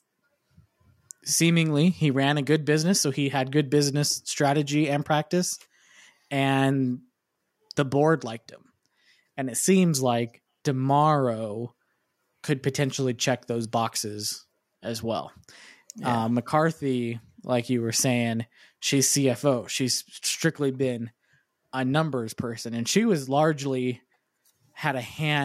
seemingly he ran a good business, so he had good business strategy and practice, and the board liked him. And it seems like D'Amaro could potentially check those boxes as well. Yeah. Uh, McCarthy, like you were saying, she's CFO. She's strictly been a numbers person, and she was largely had a hand